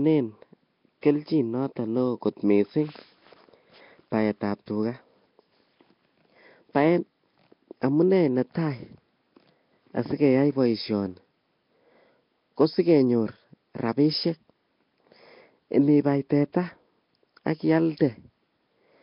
keljin noton neo kot missing' baetab tugaa, amune netai asikeyai boishoni kosikenyor rabishek inibai teta ak ialde